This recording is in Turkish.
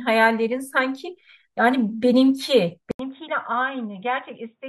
hayallerin sanki yani benimki, benimkiyle aynı. Gerçek